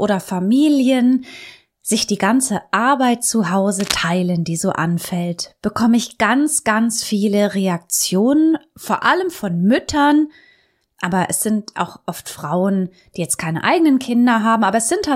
oder Familien sich die ganze Arbeit zu Hause teilen, die so anfällt, bekomme ich ganz, ganz viele Reaktionen, vor allem von Müttern, aber es sind auch oft Frauen, die jetzt keine eigenen Kinder haben, aber es sind